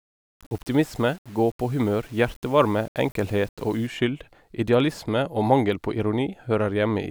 Optimisme, gåpåhumør, hjertevarme , enkelhet og uskyld, idealisme og mangel på ironi, hører hjemme